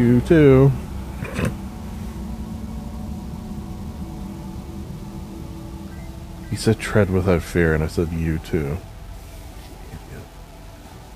You too. He said tread without fear, and I said you too. Idiot.